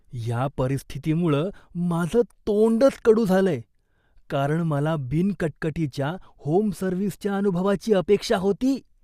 या परिस्थितीमुळं माझं तोंडच कडू झालंय, कारण मला बिनकटकटीच्या होम सर्व्हिसच्या अनुभवाची अपेक्षा होती.